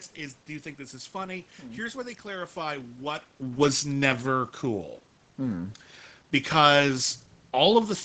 Is do you think this is funny? Hmm. Here's where they clarify what was never cool. Hmm. Because all of the